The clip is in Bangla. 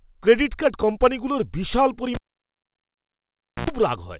ক্রেডিট কার্ড কোম্পানিগুলোর বিশাল পরিমাণ রাগ হয়।